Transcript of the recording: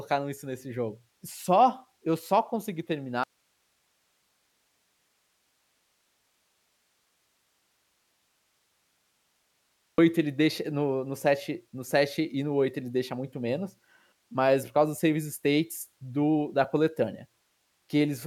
colocaram isso nesse jogo. Só eu só consegui terminar 8 ele deixa. No, no, 7, no 7 e no 8 ele deixa muito menos. Mas por causa dos saves states do, da coletânea que eles